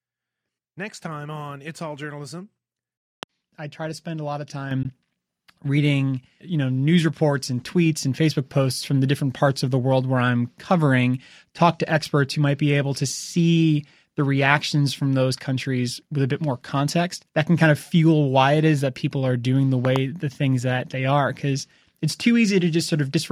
Next time on It's All Journalism. I try to spend a lot of time reading, you know, news reports and tweets and Facebook posts from the different parts of the world where I'm covering, talk to experts who might be able to see the reactions from those countries with a bit more context. That can kind of fuel why it is that people are doing the way the things that they are cuz it's too easy to just sort of